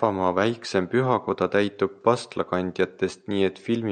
Järvamaa väiksem pühakoda täitub pastlakandjatest, nii et